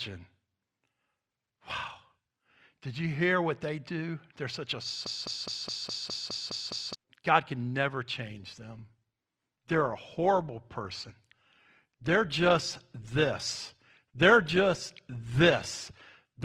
Wow. Did you hear what they do? They're such a sorry God can never change them. They're a horrible person. They're just this. They're just this.